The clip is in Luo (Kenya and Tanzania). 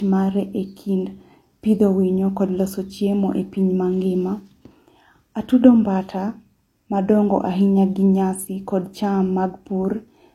mare e kind pidho winyo kod loso chiemo e piny mangima. Atudo mbata madongo ahinya gi nyasi kod cham mag pur